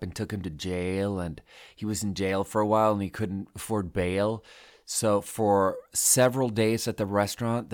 and took him to jail. And he was in jail for a while and he couldn't afford bail. So, for several days at the restaurant, the